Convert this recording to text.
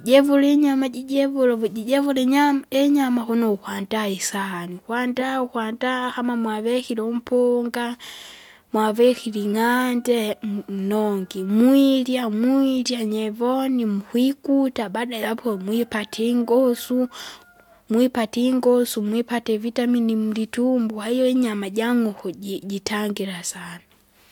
jijevule inyama jijevule, uvujijevule inyama, inyama kuno ukwandaa isahani, ukwandaa ukwandaa kama mwavekire umpunga, mwavekire ingande mh- mhnongi mwirya mwirya nyevoni mukwikuta, baada ja- apo mwipate ingusu. Mwipate ingusu, mwipate ivitamini mlitumbua iyo inyama jang'uku ji- jitangira sana.